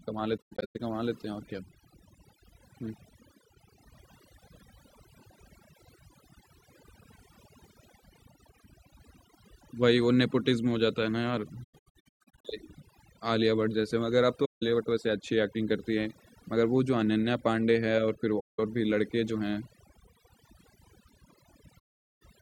कमा लेते हैं पैसे कमा लेते हैं और क्या हम्म, वही वो नेपोटिज्म हो जाता है ना यार वही आलिया भट्ट जैसे मगर अब तो आलिया भट्ट वैसे अच्छी एक्टिंग करती है मगर वो जो अनन्या पांडे है और फिर और भी लड़के जो हैं